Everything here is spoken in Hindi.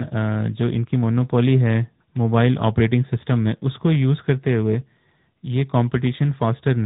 जो इनकी मोनोपोली है मोबाइल ऑपरेटिंग सिस्टम में उसको यूज़ करते हुए ये कंपटीशन फॉस्टर